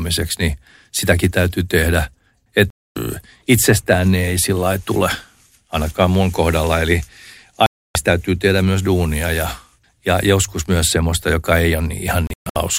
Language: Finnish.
kaivamiseksi, niin sitäkin täytyy tehdä. että itsestään ne ei sillä lailla tule, ainakaan mun kohdalla. Eli aina niistä täytyy tehdä myös duunia ja, ja joskus myös semmoista, joka ei ole niin, ihan niin hauskaa,